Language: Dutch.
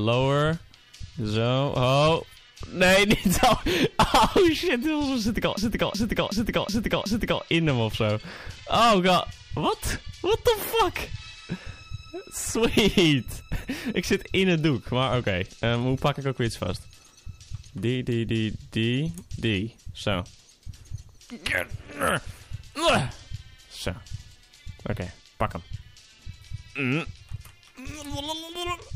Lower. Zo. Oh. Nee, niet zo. Oh shit, zo zit ik al in hem of zo. Oh god. Wat? What the fuck? Sweet. ik zit in het doek, maar oké. Ehm, hoe pak ik ook weer iets vast? D, D, D, D, D. Zo. Zo. Oké, pak hem.